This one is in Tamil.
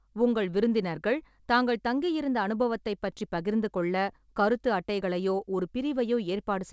உங்கள் விருந்தினர்கள் தாங்கள் தங்கி இருந்த அனுபவத்தைப் பற்றிப் பகிர்ந்துகொள்ள, கருத்து அட்டைகளையோ ஒரு பிரிவையோ ஏற்பாடு